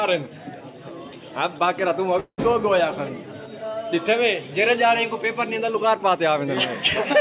हैं अब बाकी तुम अगो गो या खान ॾिठवे जहिड़े ॼाणे को पेपर नींद लुकार पाते आवे न